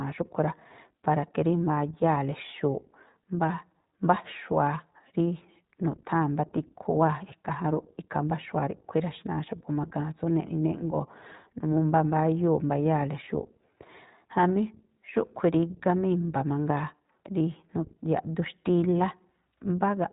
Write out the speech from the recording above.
xúꞌkhui̱ rá, para ke rí mbayáa̱le xu̱u̱ꞌ. Mbá mbá xu̱wa̱a rí nutháa̱n mbá tikhu wáa̱ e̱ka̱ ján rúꞌ. Ikhaa mbá xu̱wa̱a ríꞌkhui̱ íra̱xna̱a xa̱bu̱ ma̱ga̱a̱n tsú neꞌni jnéꞌngo̱o̱, numuu mbambáyúu̱ mbayáa̱le xu̱u̱ꞌ. Jamí xúꞌkhui̱ rígá má i̱mba̱ mangaa, rí nuꞌ yaꞌdun xtílá, mbá